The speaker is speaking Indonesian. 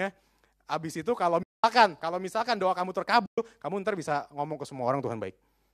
Abis itu kalau misalkan, kalau misalkan doa kamu terkabul, kamu ntar bisa ngomong ke semua orang Tuhan baik.